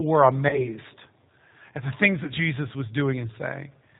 were amazed at the things that Jesus was doing and saying.